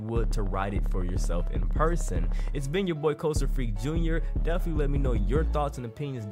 to ride it for yourself in person? It's been your boy Coaster Freak Jr. Definitely let me know your thoughts and opinions